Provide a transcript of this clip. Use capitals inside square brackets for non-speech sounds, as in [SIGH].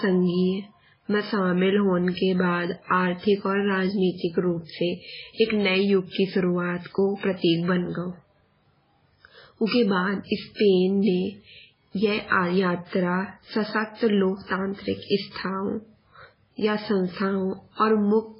संघिए में शामिल होने के बाद आर्थिक और राजनीतिक रूप से एक नये युग की शुरुआत को प्रतीक बन गाओ। के बाद स्पेन ने यह यात्रा सशक्त लोकतांत्रिक [UNINTELLIGIBLE] और मुक्त